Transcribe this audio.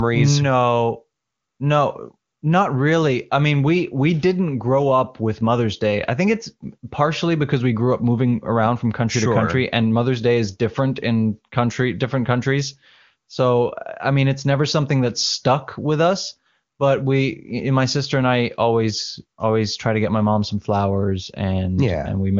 memories? No, no, not really. I mean, we, we didn't grow up with Mother's Day. I think it's partially because we grew up moving around from country sure. to country and Mother's Day is different in country, different countries. So, I mean, it's never something that's stuck with us, but we, my sister and I always, always try to get my mom some flowers and, yeah. and we